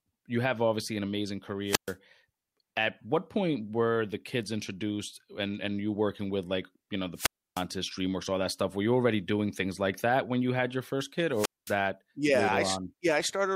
you have obviously an amazing career. At what point were the kids introduced and and you working with like you know the Pocahontas, DreamWorks, all that stuff. Were you already doing things like that when you had your first kid, that? Yeah, I, on? yeah, I started